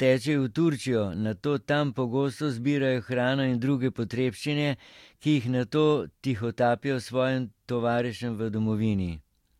zatečejo v Turčijo, nato tam pogosto zbirajo hrano in druge potrebščine, ki jih nato tihotapijo svojim tovarišem v domovini.